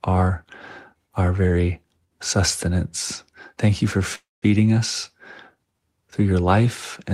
are our very sustenance. Thank you for feeding us through your life